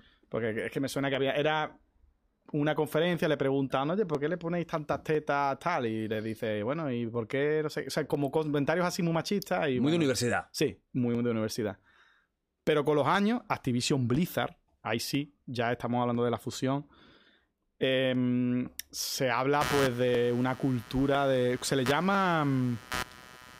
Porque es que me suena que había. Era una conferencia, le preguntan, oye, ¿por qué le ponéis tantas tetas tal? Y le dice, bueno, ¿y por qué? No sé. O sea, como comentarios así muy machistas. Y, muy de universidad. Sí, muy de universidad. Pero con los años, Activision Blizzard ahí sí, ya estamos hablando de la fusión. Em, se habla pues de una cultura de... Se le llama mm,